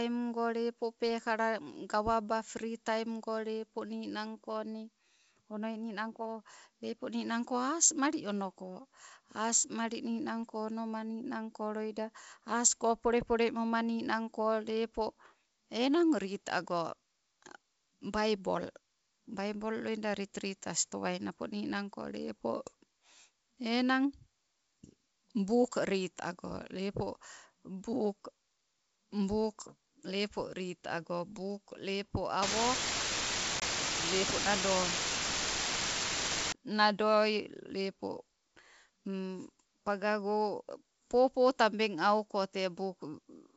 taim go lepo pekala gawaba, pri taim go lepo ninako ni onoi ninanko lepo ninangko asmali onoko asmali ninanko onoma ninangko loida as ko pole pole moma ninanko lepo, enang rit ago baibol. Baibol loida rit rit astowai napo ninangko lepo enang, buk rit agoo, lepo buk, buk leppo rit ago buk lepo awo lepo nado, nadoi lepo pagago popo tabeng auko te buk